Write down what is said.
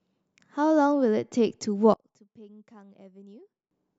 how long will it take to walk to Peng Kang Avenue